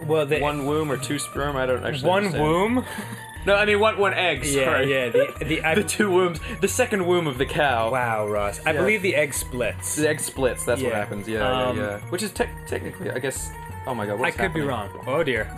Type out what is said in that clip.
well, the, one womb or two sperm? I don't actually One understand. womb? No, I mean one one egg. Yeah, sorry. yeah. The the, I, the, two wombs, the second womb of the cow. Wow, Ross. I yeah. believe the egg splits. The egg splits. That's yeah. what happens. Yeah, um, yeah, yeah, Which is te- technically, I guess, Oh my god, I could happening? be wrong. Oh dear.